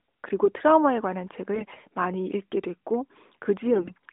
그리고 트라우마에 관한 책을 많이 읽게 됐고, 그 즈음